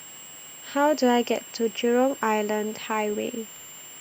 How Do I get to Jurong Island Highway